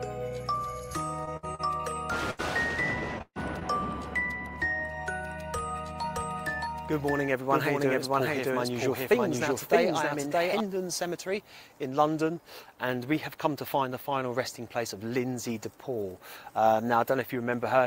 Good morning everyone, how you doing? It's Paul here from Unusual Things. Now today I am in Hendon Cemetery in London and we have come to find the final resting place of Lynsey de Paul. Um, now I don't know if you remember her,